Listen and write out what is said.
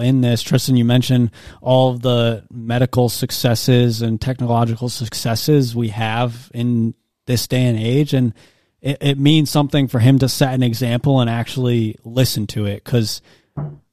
in this. Tristan, you mentioned all of the medical successes and technological successes we have in this day and age. And it, it means something for him to set an example and actually listen to it because